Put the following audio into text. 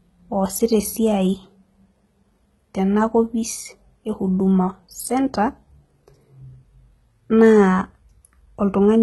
oosita esiai tena kopis e huduma centre, naa oltungani